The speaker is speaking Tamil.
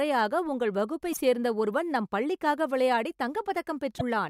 முறையாக உங்கள் வகுப்பைச் சேர்ந்த ஒருவன் நம் பள்ளிக்காக விளையாடிய தங்க பதக்கம் பெற்றுள்ளான்